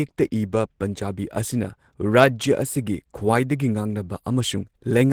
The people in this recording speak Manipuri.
ꯏꯕ ꯄꯟꯖꯥꯕꯤ ꯑꯁꯤꯅ ꯔꯥꯖ꯭ꯌ ꯑꯁꯤꯒꯤ ꯈ꯭ꯋꯥꯏꯗꯒꯤ ꯉꯥꯡꯅꯕ ꯑꯃꯁꯨꯡ